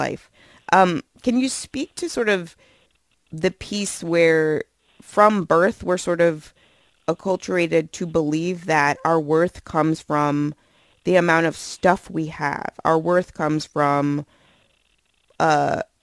life. Um, can you speak to sort of the piece where from birth we're sort of acculturated to believe that our worth comes from the amount of stuff we have. Our worth comes from uh